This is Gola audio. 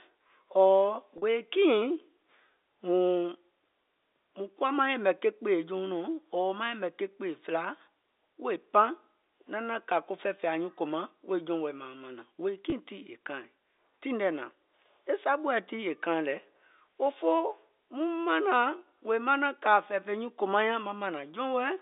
ɔ̀ɔ̀ wèè kiìŋ mùŋ kuwa maŋ yɛ̀mɛ̀ ke kpèè jɔɔnɔ̀ɔŋ ɔ̀ɔ̀ ke kpèè felaaȧ, wèè paŋ naŋ naȧŋ kȧ ko fɛ̀ɛ̀fèìŋ anyuùŋ kòmaŋ wèè jɔùŋ wɛɛ̀ mauŋ mȧnȧŋ, wèè kiìŋ tii è kaaìŋ? Tiŋ nɛɛ̀ naȧŋ, e saɓùɛ tii è kaaìŋ lɛ, òfoo muŋ manȧŋ wèè maŋ naȧŋ kà kò fɛ̀ɛ̀fèìŋ nyuùŋ kòmaŋ nyȧŋ maŋ mȧnȧŋ jɔùŋ wɛɛ̀,